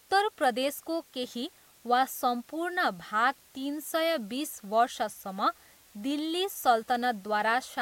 उत्तर प्रदेशको केही वा सम्पूर्ण भाग तिन सय बिस वर्षसम्म दिल्ली सल्तनतद्वारा